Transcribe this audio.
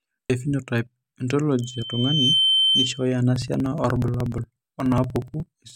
ephenotype ontology etung'ani neishooyo enasiana oorbulabul onaapuku